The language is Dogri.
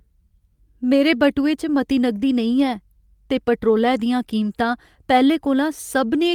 मेरे बटुए च मती नगदी नेईं ऐ ते पेट्रोलै दियां कीमतां पैह्लें कोला सभनें